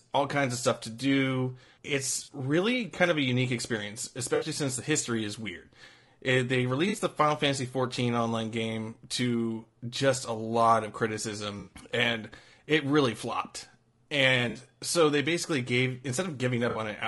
all kinds of stuff to do. It's really kind of a unique experience, especially since the history is weird. It, they released the Final Fantasy XIV online game to just a lot of criticism, and it really flopped. And so they basically gave instead of giving up on it